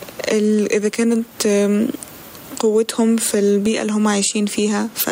ال- إذا كانت قوتهم في البيئة اللي هما عايشين فيها